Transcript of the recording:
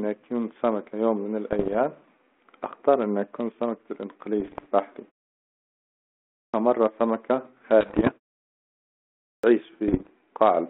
أكون سمكة يوم من الأيام! اختار إني أكون سمكة االإنقليس البحري مرة سمكة هادية، وتعيش في قاع